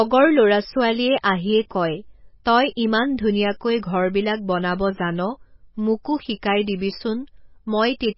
লগৰ ল'ৰা ছোৱালীয়ে আহিয়ে কয় তই ইমান ধুনীয়াকৈ ঘৰবিলাক বনাব জান মোকো শিকাই দিবিচোন মই